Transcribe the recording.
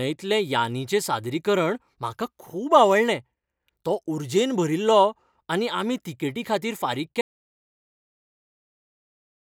चेन्नईतलें यान्नीचें सादरीकरण म्हाका खूब आवडलें. तो उर्जेन भरील्लो आनी आमी तिकेटीखातीर फारीक